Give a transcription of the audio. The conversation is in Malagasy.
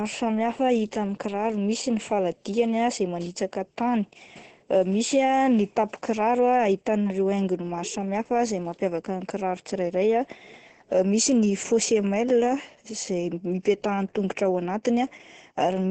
samy hafa hita amin'ny kiraro misy ny faladihany ah izay manitsaka tany, misy ah ny tapi-kiraro ahitana ireo haingony maro samy hafa izay mampiavaka ny kiraro tsirairay ah, misy ny faux semelle ah izay m-hipetahan'ny tongotra ao anatiny ah, ary